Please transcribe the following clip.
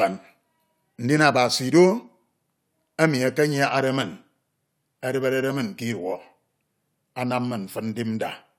ndin Abasi do emj ekenyiañade min, ediberede min ke iduo anam min mfin ndip nda.